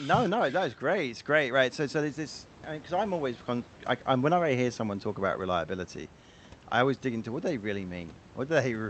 no no that is great it's great right so so there's this i mean because i'm always con- I, am when i hear someone talk about reliability i always dig into what they really mean what do they